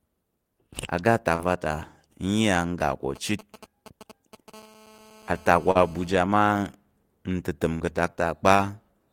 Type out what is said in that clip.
oga atak va ta n iya n iya n ga ko chit. Atak wa abuja mma ntətəm ka̱ atak kpa,